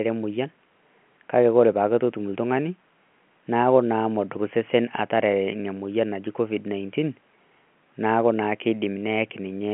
emoyian, kake ore pee etum iltung'anak, neeku naa medup osesen ataarare ina moyian naji covid-19 neeku naa keidim ayaki ninye